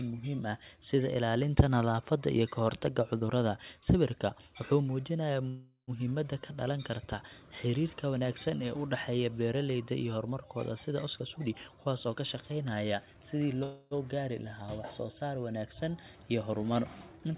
muhiim ah sida ilaalinta nadaafadda iyo ka hortagga cudurrada. Sawirka wuxuu muujinayaa muhiimadda ka dhalan karta xiriirka wanaagsan ee u dhexeeya beeraleyda iyo hormarkooda sida Oscar Sudi, kuwaasoo ka shaqeynaya sidii loo gaari lahaa wax soo saar wanaagsan iyo horumar.